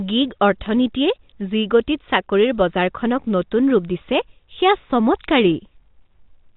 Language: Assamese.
গিগ অৰ্থনীতিয়ে যি গতিত চাকৰিৰ বজাৰখনক নতুন ৰূপ দিছে সেয়া চমৎকাৰী।